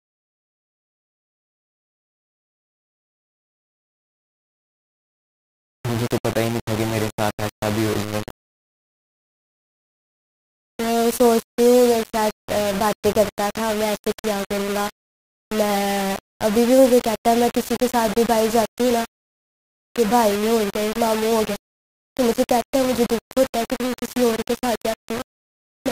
मुझे तो पता ही नहीं था कि मेरे साथ ऐसा भी हो जाएगा मैं सोचती हूँ मेरे साथ बातें करता था मैं ऐसे किया करूँगा मैं अभी भी मुझे कहता है मैं किसी के साथ भी बाहर जाती हूँ ना कि भाई हो गए मामू हो गया तो मुझे कहता है मुझे दुख होता है कि तुम किसी और के साथ जाती हो मैं